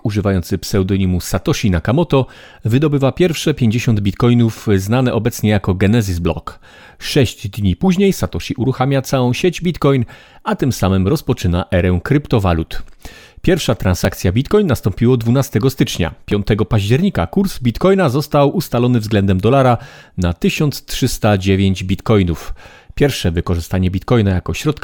używający pseudonimu Satoshi Nakamoto wydobywa pierwsze 50 bitcoinów znane obecnie jako Genesis Block. 6 dni później Satoshi uruchamia całą sieć Bitcoin, a tym samym rozpoczyna erę kryptowalut. Pierwsza transakcja Bitcoin nastąpiła 12 stycznia. 5 października kurs Bitcoina został ustalony względem dolara na 1309 bitcoinów. Pierwsze wykorzystanie bitcoina jako środka